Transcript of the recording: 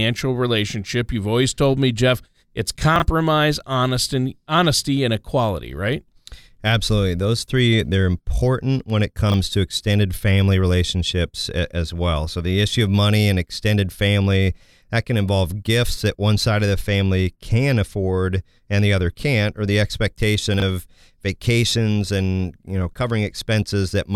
financial relationship. You've always told me, Jeff, it's compromise, honest and honesty, and equality, right? Absolutely. Those three, they're important when it comes to extended family relationships as well. So the issue of money and extended family that can involve gifts that one side of the family can afford and the other can't, or the expectation of vacations and you know covering expenses that